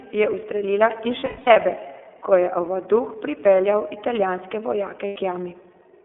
je ustrelila in še sebe, ko je ovaduh pripeljal italijanske vojake k jami.